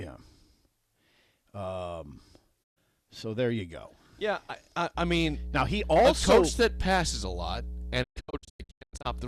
Yeah. Um, so there you go. Yeah, I, I, I mean, now he also a coach that passes a lot and a coach that can't stop the